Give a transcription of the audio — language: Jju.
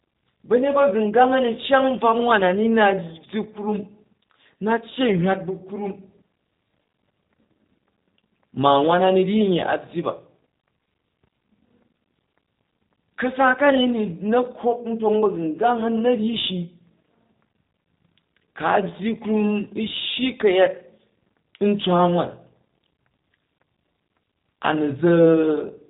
ba̱nyet ba̱gungang a nu cyang nbvwak wan na byyi krum, na tyyi a̱n hywat ba̱ kram ma wan a nu ryyi nye a byyi, ba, ka̱sa ka ni a̱ nu na̱ kok ntong ba̱gungang, a̱ nu na̱ ryyi shii ku a̱ byyi krum a̱ shyi ka̱yat ntswa wan, a nu za